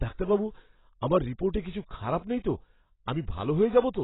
ডাক্তারবাবু, আমার রিপোর্টে কিছু খারাপ নেই তো? আমি ভাল হয়ে যাব তো?